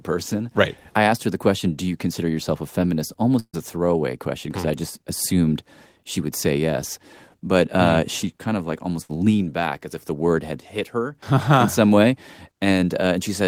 person. Right. I asked her the question, "Do you consider yourself a feminist?" almost as a throwaway question because mm. I just assumed she would say yes. But uh, mm. she kind of like almost leaned back as if the word had hit her in some way, and uh, and she said,